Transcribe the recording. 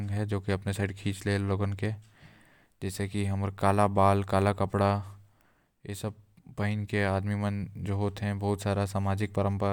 भी जचते अगर कपड़ा में हो